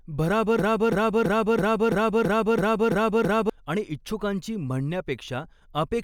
भराभर आणि इच्छुकांची म्हणण्यापेक्षा